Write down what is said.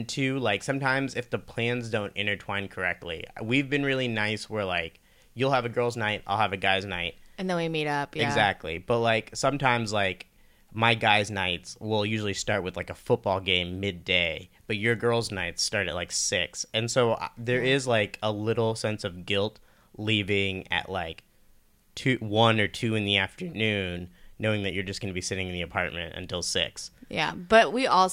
two, like sometimes if the plans don't intertwine correctly, we've been really nice where like you'll have a girls' night, I'll have a guys' night, and then we meet up. Yeah. Exactly, but like sometimes like my guys' nights will usually start with like a football game midday, but your girls' nights start at like six. And so uh, there is like a little sense of guilt leaving at like two, one or two in the afternoon, knowing that you're just going to be sitting in the apartment until six. Yeah. But we